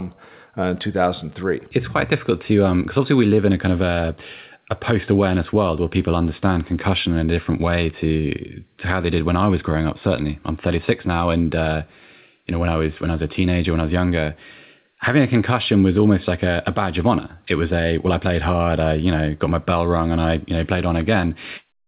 in uh, 2003. It's quite difficult to, because um, obviously we live in a kind of a, a post awareness world where people understand concussion in a different way to, to how they did when I was growing up, certainly. I'm 36 now, and uh, you know, when I was when I was a teenager, when I was younger, having a concussion was almost like a, a, badge of honor. It was a well, I played hard. I you know got my bell rung, and I you know played on again.